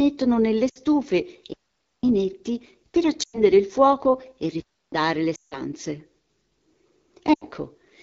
mettono nelle stufe e caminetti per accendere il fuoco e riscaldare le stanze. Ecco,